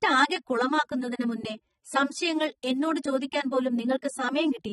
ആകെ കുളമാക്കുന്നതിനു മുന്നേ സംശയങ്ങൾ എന്നോട് ചോദിക്കാൻ പോലും നിങ്ങൾക്ക് സമയം കിട്ടിയില്ല